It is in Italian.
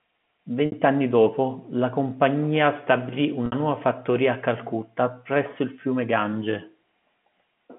Vent'anni dopo, la Compagnia stabilì una nuova fattoria a Calcutta presso il fiume Gange.